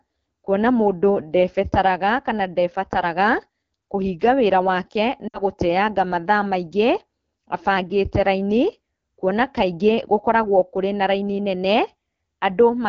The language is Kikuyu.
kuona mũndũ ndebatara kũhinga wĩra wake na gũteyanga mathaa maingĩ abangĩte raini kuona kaingĩ gũkoragwo kũrĩ na raini nene andũ